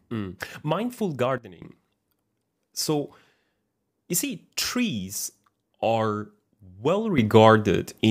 Mm. Mindful gardening so, you see, trees are well regarded